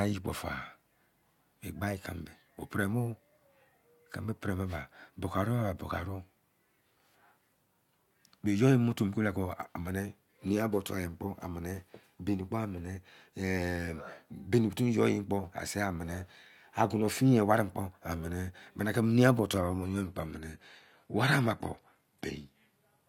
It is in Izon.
be gbayi kimi be o pere mo o kimi be pere me ba bike aru a bike aru be yo yi moto mo ki la kpo amini nein a buo tua yai mo kpo amini beni kpo amini ehn beni otu yo yi kpo ase amini agono yo finyi wari kpo amini mini ki neina buo tua yi mo kpo amini llare ama kpo bein